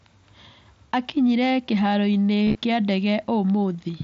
Akinyire kĩharoinĩ kĩa ndege ũmũthĩ.